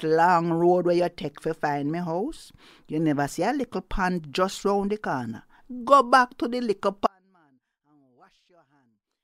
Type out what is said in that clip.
long road where you take for find me house? You never see a little pond just round the corner. Go back to the little pond,